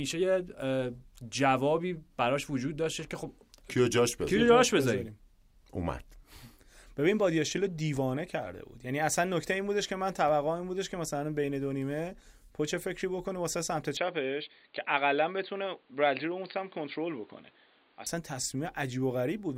یه جوابی براش وجود داشت که خب کیو جاش بذاریم کیو جاش بذاریم اومد ببین بادیاشیلو دیوانه کرده بود یعنی اصلا نکته این بودش که من توقع این بودش که مثلا بین دو نیمه پوچ فکری بکنه واسه سمت چپش که اقلا بتونه برادلی رو اون سمت کنترل بکنه اصلا تصمیم عجیب و غریب بود